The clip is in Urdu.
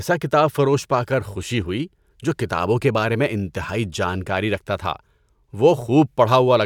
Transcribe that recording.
ایسا کتاب فروش پا کر خوشی ہوئی جو کتابوں کے بارے میں انتہائی جانکاری رکھتا تھا۔ وہ خوب پڑھا ہوا لگ